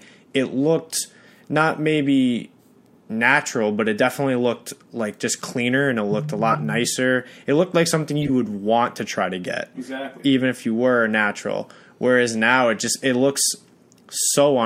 it looked not maybe natural, but it definitely looked like just cleaner and it looked a lot nicer. It looked like something you would want to try to get. Exactly. Even if you were natural. Whereas now it just it looks so